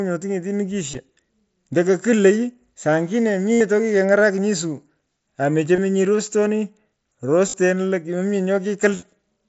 nyo tingeti nukisho. Ando ko kwuley. saa ngine mominye tokikeny’arakinyi suu. amechenyinye restone. rostena lo kimominye nyo kikikwol.